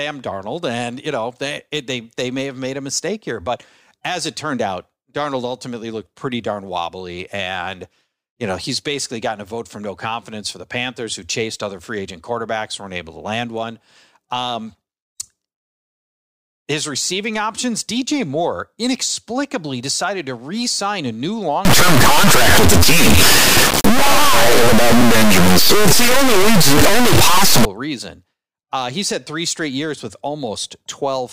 Sam Darnold, and you know they they they may have made a mistake here. But as it turned out, Darnold ultimately looked pretty darn wobbly, and you know he's basically gotten a vote from no confidence for the Panthers, who chased other free agent quarterbacks, weren't able to land one. Um, his receiving options, DJ Moore inexplicably decided to re sign a new long term contract with the team. Why? All about the Benjamins. It's the only reason, only possible reason. Uh, he's had three straight years with almost